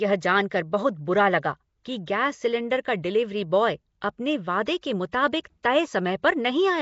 यह जान कर बहुत बुरा लगा कि गैस सिलेंडर का डिलीवरी बॉय अपने वादे के मुताबिक तय समय पर नहीं आया।